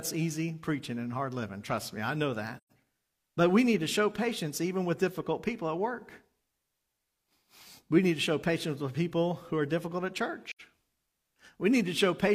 easy preaching and hard living. Trust me, I know that. But we need to show patience even with difficult people at work. We need to show patience with people who are difficult at church. We need to show